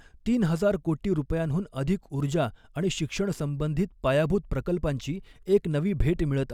तीन हजार कोटी रुपयांहून अधिक ऊर्जा आणि शिक्षण संबंधित पायाभूत प्रकल्पांची एक नवी भेट मिळत